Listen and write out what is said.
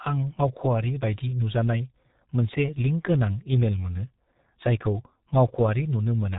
आं मावख'आरि बायदि नुजानाय मोनसे लिंक गोनां इमेल मोनो, जायखौ मावख'आरि नुनो मोना,